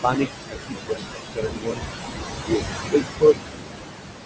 جاپانٕکۍ أکۍ پریس افسرَن ووٚن زِ 'پٔزۍ پٲٹھۍ چھُ